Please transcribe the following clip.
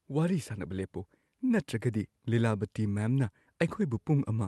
ꯋꯥꯔꯤ ꯁꯥꯅꯕ ꯂꯦꯞꯄꯣ, ꯅꯠꯇ꯭ꯔꯒꯗꯤ ꯂꯤꯂꯥꯕꯇꯤ ꯃꯦꯝꯅ ꯑꯩꯈꯣꯏꯕꯨ ꯄꯨꯡ ꯱